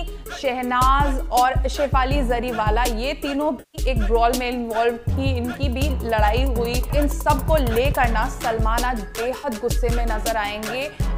शहनाज और शेफाली जरीवाला ये तीनों एक ब्रॉल में इन्वॉल्व थी इनकी भी लड़ाई हुई इन सब को ले करना सलमान आज बेहद गुस्से में नजर आएंगे